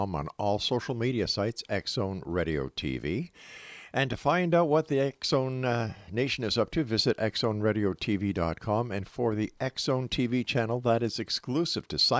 on all social media sites, xzone radio TV. And to find out what the X Zone uh, Nation is up to, visit com. And for the X Zone TV channel that is exclusive to